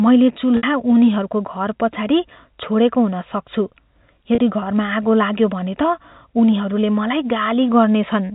मैले चुल्हा उनीहरूको घरपछाडि छोडेको हुन सक्छु। यदि घरमा आगो लाग्यो भने त उनीहरूले मलाई गाली गर्नेछन्।